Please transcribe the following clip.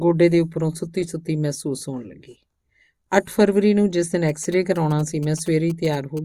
ਗੋਡੇ ਦੇ ਉੱਪਰੋਂ ਸੁੱਤੀ-ਸੁੱਤੀ ਮਹਿਸੂਸ ਹੋਣ ਲੱਗੀ 8 ਫਰਵਰੀ ਨੂੰ ਜਿਸ ਦਿਨ ਐਕਸ-ਰੇ ਕਰਾਉਣਾ ਸੀ ਮੈਂ ਸਵੇਰੇ ਹੀ ਤਿਆਰ ਹੋ